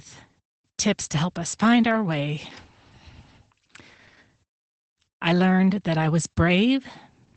with tips to help us find our way. I learned that I was brave